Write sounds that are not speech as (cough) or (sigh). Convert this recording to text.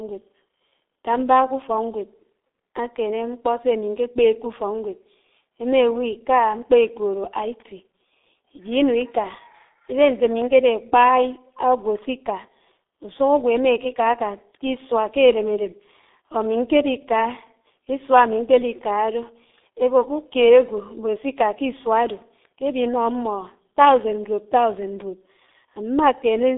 Ídéhá mbáhá k’ùfókñgwéd ákéné mkpó sé ámí ñké kpéb k’ùfòk ñgwéd, émí éwó íká mkpó ékóró l. T. ájíd ínùñ íká, ídéhé ñté ámí ñkédé ákpá ágwò sí íká, ùsùk ágwò émá ékíkáká (noise) kísùná ké étém élém, ámi ñkéliká, ísuá ámí ñkélíkáá dó ébó k’ùkéd ágwò mbòn s’íká k’ísùá ádò ké ébi ínó ámmó īáùsín dúòb īóùsín dùòb ámmá kéné